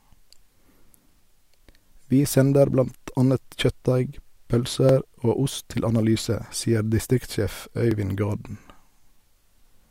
- Vi sender blant annet kjøttdeig, pølser og ost til analyse , sier distriktssjef Øivind Gaden.